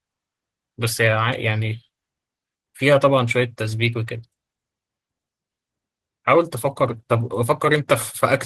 بس هي ع- يعني فيها طبعا شويه تسبيك وكده حاول تفكر طب فكر انت في في اكله